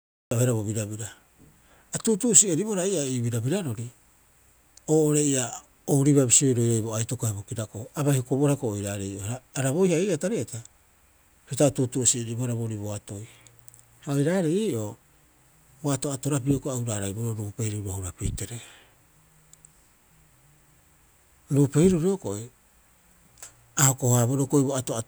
abeehara bo birabira. A tuutuusi'eribohara ii'aa ii birabirarori, oo'ore ia ouriba bisioi roiraiha bo aitoko haia bo kirako'o, aba hokobohara hioko'i oiraarei ii'oo. Ha arabooiha ii'aa tari'ata, pita o tuutuusi'eribohara boorii boatoi. Ha oiraarei ii'oo bo ato'atorapiu hioko'i a hura- haraiboroo ruupe hiruro hurapitee. Ruupe hiruro hioko'i a hoko- haaboroo hioko'i bo